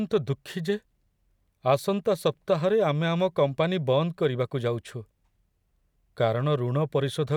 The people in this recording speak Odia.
ଦୁଃଖୀ ଯେ ଆସନ୍ତା ସପ୍ତାହରେ ଆମେ ଆମ କମ୍ପାନୀ ବନ୍ଦ କରିବାକୁ ଯାଉଛୁ, କାରଣ ଋଣ ପରିଶୋଧ